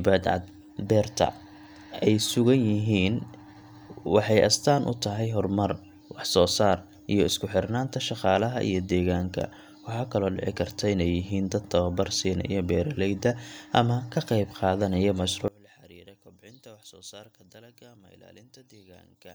cad. Beerta ay ku sugan yihiin waxay astaan u tahay horumar, wax-soo-saar, iyo isku xirnaanta shaqaalaha iyo deegaanka. Waxaa kaloo dhici karta inay yihiin dad tababar siinaya beeraleyda ama ka qayb qaadanaya mashruuc la xiriira kobcinta wax-soo-saarka dalagga ama ilaalinta deegaanka.